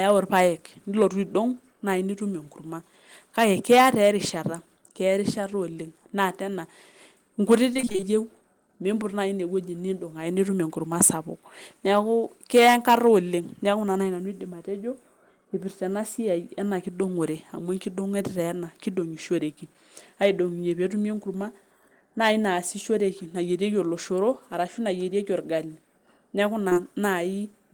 ayau ilpaek nilotu aidong' nai nitum enkurumwa, kake keya taa erishata oleng naa tena nkutitik eyeu. miimput naii i eweji niindong' ake nitum enkurumwa sapuk, neaku keya enkata oleng, naaku nena naii aidim nanu atejo, eipirta ena siai ena kidong'ore amu enkidong'et taa ena, keidong'ishoreki, aidong'ie peetumi enkurumwa naii naasishoreki, nayiereki oloshoro arashu nayiereki olgsli, naaku naa naii